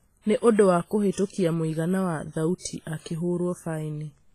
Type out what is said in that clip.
nĩ ũndũ wa kũhĩtũkĩa mũigana wa thaũti akihũrwo faĩnĩ